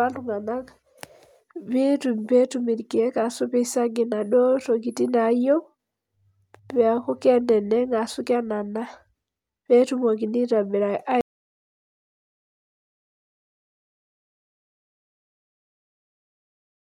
iltunganak peetum irkeek ashu pee isag inaduo tokitin nayieu peeku keneneg ashu peaku kenana peetumoki